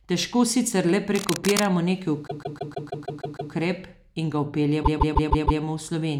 Težko sicer le prekopiramo neki ukrep in ga vpeljemo v Sloveniji.